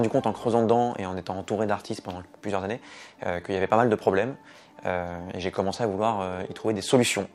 compte en creusant dedans et en étant entouré d'artistes pendant plusieurs années qu'il y avait pas mal de problèmes euh, et j'ai commencé à vouloir euh, y trouver des solutions.